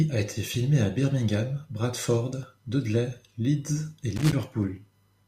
a été filmée à Birmingham, Bradford, Dudley, Leeds et Liverpool.